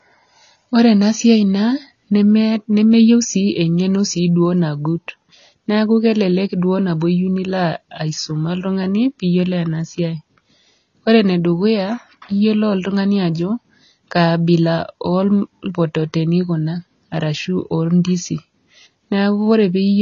Ore ena siai naa, nemeyieu sii engeno sii duo nagut, neeku kelelek duo nabo iyieu nilo aisuma oltungani pii yiolou ena siai ,ore ene dukuya ,iyiolou oltungani ajo kaa abila orpototoni Kuna orashu oorndizi. neeku ore pee